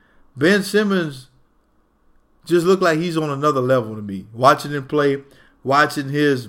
Ben Simmons just looked like he's on another level to me. Watching him play, watching his